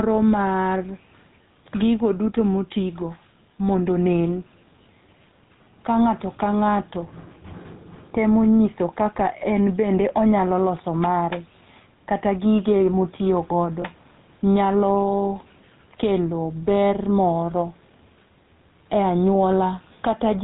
mar gigo duto motigo mondo onen ka ng'ato kang'ato otemo nyiso kaka en bende onyalo loso mare kata gige motiyo godo nyalo kelo ber moro e anyuola kata